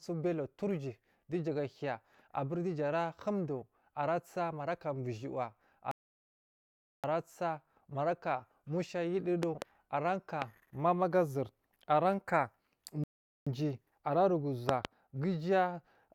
bello turji duja ga hiya aburi duja ra humdu a a isa maraca bushowawa ara tsa marakamu sha yudowo dowu araka mama aga sur ara kaa umjiyi ara ru uzuwaa ga